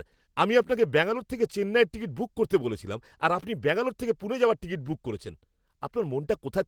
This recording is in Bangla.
আমি আপনাকে ব্যাঙ্গালোর থেকে চেন্নাইয়ের টিকিট বুক করতে বলেছিলাম আর আপনি ব্যাঙ্গালোর থেকে পুনে যাওয়ার টিকিট বুক করেছেন। আপনার মনটা কোথায়